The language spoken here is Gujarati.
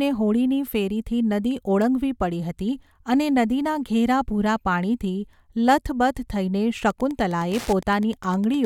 હોડીની ફેરીથી નદી ઓળંગવી પડી હતી અને નદીના ઘેરા ભૂરા પાણીથી લથબથ થઈને શકુંતલાએ પોતાની આંગળીઓ